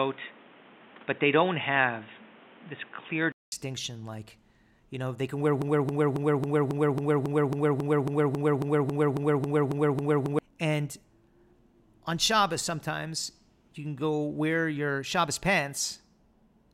but they don't have this clear distinction like, you know, they can wear And on Shabbos, sometimes you can go wear your Shabbos pants,